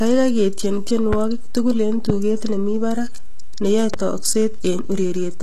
kaigai ketien tienwogik tugul en tuget nemi barak neyoe tokseet en ureryet